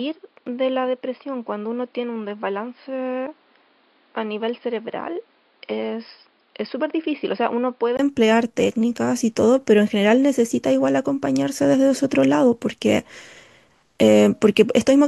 de la depresión cuando uno tiene un desbalance a nivel cerebral es es súper difícil. O sea, uno puede emplear técnicas y todo, pero en general necesita igual acompañarse desde ese otro lado, porque, eh, porque esto mismo